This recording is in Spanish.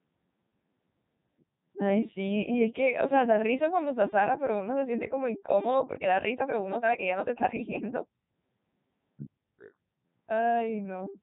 Ay, sí, y es que, o sea, da risa cuando se azara, pero uno se siente como incómodo porque da risa, pero uno sabe que ya no se está riendo. Ay, no.